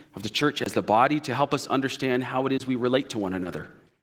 of the church as the body to help us understand how it is we relate to one another.